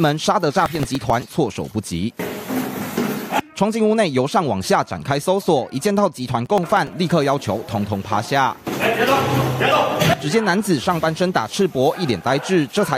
门，杀得诈骗集团措手不及，冲进屋内，由上往下展开搜索。一见到集团共犯，立刻要求通通趴下。只见男子上半身打赤膊，一脸呆滞，这才